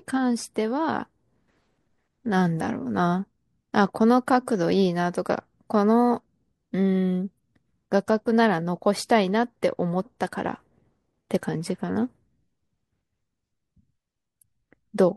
関しては、なんだろうな。あ、この角度いいなとか、この、うーん、画角なら残したいなって思ったからって感じかな。ど